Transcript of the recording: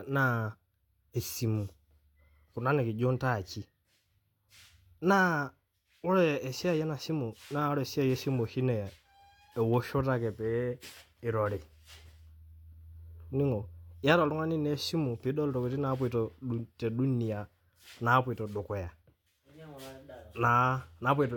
naa esimu, kuna nikijpo ntaachi, naa ore esiaai ena esimu naa ore esiai oshie esimu naa eoshoto ake pee eirori ening'o, ieta oltungani naa esimu piidol ntokitin naapoito te duniya naapoto dukuya naa